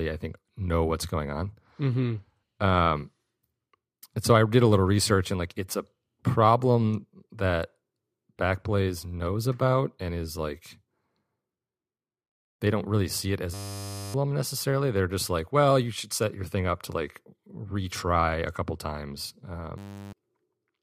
I think know what's going on. Mm-hmm. Um, and so I did a little research and like it's a problem that Backblaze knows about and is like they don't really see it as problem necessarily. They're just like, well, you should set your thing up to like retry a couple times. Um,